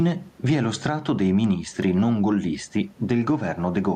Infine, vi è lo strato dei Ministri non gollisti del Governo de Gaulle.